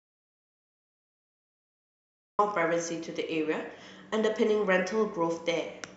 more vibrancy to the area underpinning rental growth there